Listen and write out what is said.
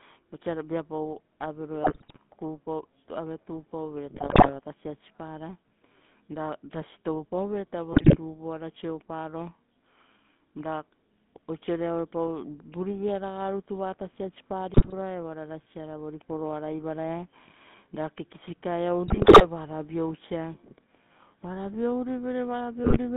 vo poroa ia. Ra kikisikae ouri vere vuruvusa, ra vara viouri